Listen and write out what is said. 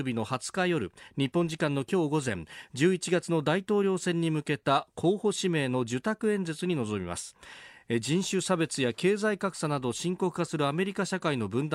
日の20日夜、日本時間の今日午前、11月の大統領選に向けた候補指名の受託演説に臨みます。人種差別や経済格差など深刻化するアメリカ社会の分